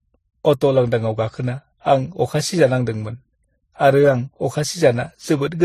auto लांदांआव गाखोना आं अखा सिजानांदोंमोन आरो आं अखा सिजाना जोबोद